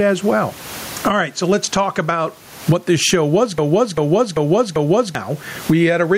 as well. All right, so let's talk about what this show was going now. We had